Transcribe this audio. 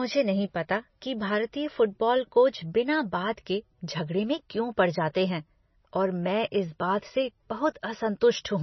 मुझे नहीं पता कि भारतीय फुटबॉल कोच बिना बात के झगड़े में क्यों पड़ जाते हैं और मैं इस बात से बहुत असंतुष्ट